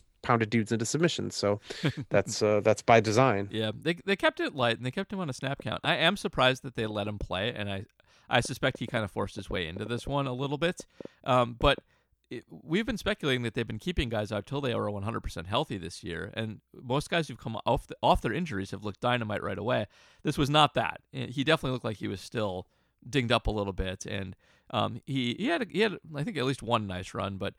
pounded dudes into submission, so that's uh, that's by design. Yeah, they they kept it light and they kept him on a snap count. I am surprised that they let him play, and I I suspect he kind of forced his way into this one a little bit. Um, but it, we've been speculating that they've been keeping guys out till they are 100% healthy this year, and most guys who've come off the, off their injuries have looked dynamite right away. This was not that. He definitely looked like he was still dinged up a little bit and um, he he had he had I think at least one nice run, but